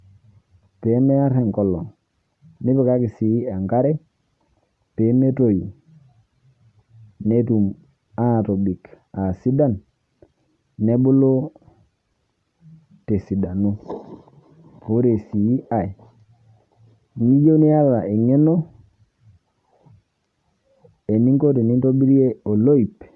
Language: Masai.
peemearr enkolong', nipikaki sii enkare peemetoyu netum aatobik aasidan nebulu tesidano. Oree sii ai niyou niata eng'eno eninko tenintobirie oloip